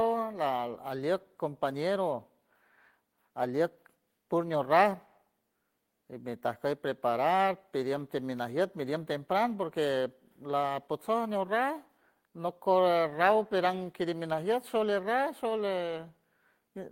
ajlieck compañero alieck pur ñurrar mi tajkey preparar pidiem ti minajiet midiem tempran porque lapotsojt ñujrrar noco raw pirang crimi najiet sholerrar shole